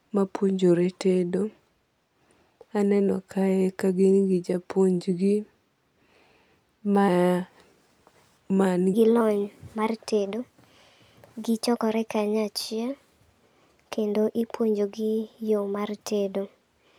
ma puonjore tedo. Aneno kae ka gin gi japuonj gi ma man gi lony mar tedo. Gichokore kanyachiel. Kendo ipuonjo gi yo mar tedo.